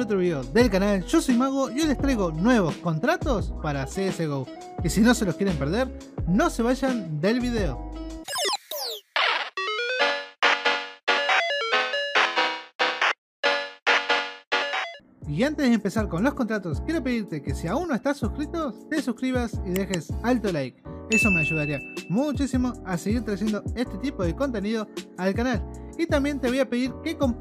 otro video del canal, yo soy Mago y hoy les traigo nuevos contratos para CSGO. Y si no se los quieren perder, no se vayan del video. Y antes de empezar con los contratos, quiero pedirte que si aún no estás suscrito, te suscribas y dejes alto like. Eso me ayudaría muchísimo a seguir trayendo este tipo de contenido al canal. Y también te voy a pedir que